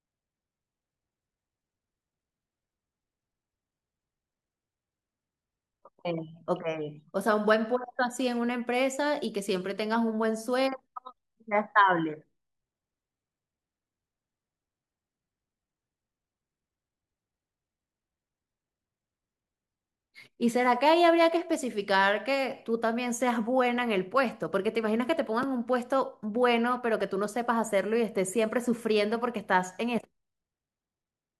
Eh, ok. O sea, un buen puesto así en una empresa y que siempre tengas un buen sueldo, que sea estable. ¿Y será que ahí habría que especificar que tú también seas buena en el puesto? Porque te imaginas que te pongan un puesto bueno, pero que tú no sepas hacerlo y estés siempre sufriendo porque estás en eso.